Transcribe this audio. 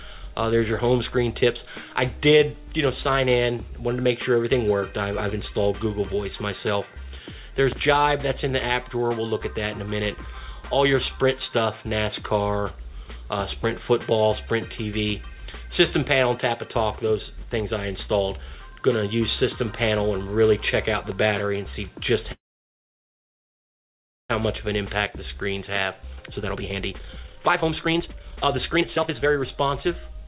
Uh, there's your home screen tips. I did, you know, sign in, wanted to make sure everything worked. I, I've, installed Google Voice myself. There's Jibe, that's in the app drawer. We'll look at that in a minute. All your Sprint stuff, NASCAR, uh, Sprint Football, Sprint TV. System panel, Tapatalk, those things I installed. Gonna use system panel and really check out the battery and see just how much of an impact the screens have. So that'll be handy. Five home screens. Uh, the screen itself is very responsive.